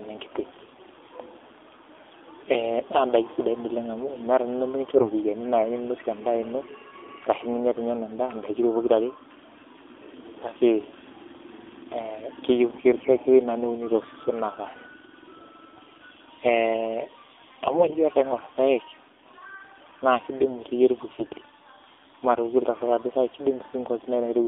kuna sidain oleng amuu enkincho iropiani ninosie endaa ashu inya doi ninye enaa endaa naa keyiou naaji neuni toorishat naapaasha amu tenijo taata aingor irpayek naa kidimu irpurkeli aalang